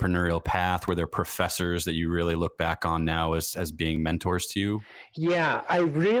entrepreneurial path? Were there professors that you really look back on now as, as being mentors to you? Yeah, I